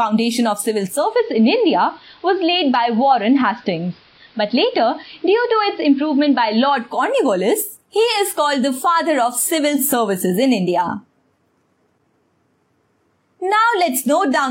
foundation of civil service in India was laid by Warren Hastings. But later, due to its improvement by Lord Cornwallis, he is called the father of civil services in India. Now let's note down